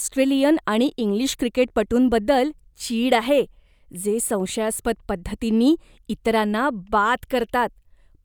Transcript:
Australian आणि English क्रिकेटपटूंबद्दल चीड आहे, जे संशयास्पद पद्धतींनी इतरांना बाद करतात